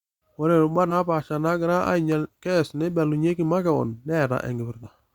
Ore rubat napaasha naagira ainyal KEC neibalunyeki makeon, neeta enkipirta